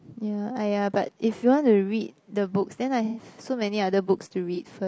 yeah !aiya! but if want to read the books then I so many other books to read